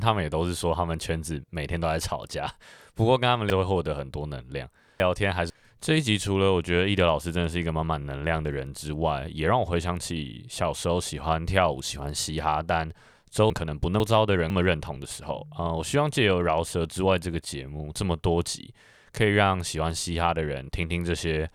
他们也都是说他们圈子每天都在吵架，不过跟他们聊天还是会获得很多能量。这一集除了我觉得易德老师真的是一个满满能量的人之外，也让我回想起小时候喜欢跳舞、喜欢嘻哈，但周遭的人可能不那么认同的时候。啊，我希望借由饶舌之外这个节目这么多集，可以让喜欢嘻哈的人听听这些